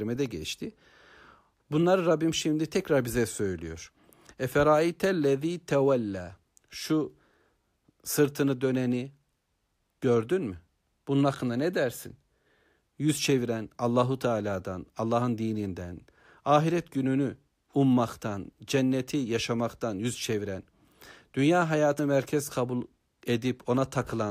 kerimede geçti. Bunları Rabbim şimdi tekrar bize söylüyor. Eferaytellezî tevella. Şu sırtını döneni gördün mü? Bunun hakkında ne dersin? yüz çeviren Allahu Teala'dan, Allah'ın dininden, ahiret gününü ummaktan, cenneti yaşamaktan yüz çeviren, dünya hayatını merkez kabul edip ona takılandan,